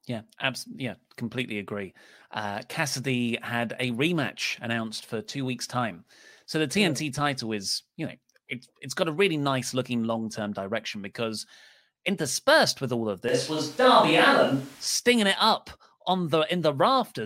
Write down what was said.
yeah, absolutely. Yeah, completely agree. Uh, Cassidy had a rematch announced for two weeks' time, so the TNT yeah. title is, you know, it's it's got a really nice looking long term direction because interspersed with all of this was Darby Allin stinging it up on the in the rafters,